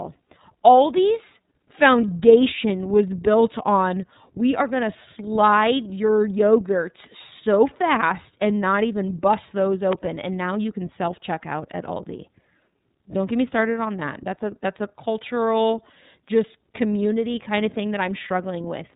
Aldi's foundation was built on we are going to slide your yogurts so fast and not even bust those open. And now you can self checkout at Aldi don't get me started on that that's a that's a cultural just community kind of thing that i'm struggling with